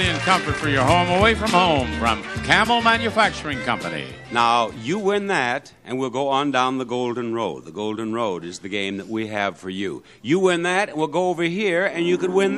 and comfort for your home away from home from Camel Manufacturing Company. Now, you win that, and we'll go on down the Golden Road. The Golden Road is the game that we have for you. You win that, and we'll go over here, and you could win